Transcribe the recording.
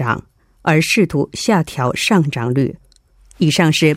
涨，而试图下调上涨率。以上是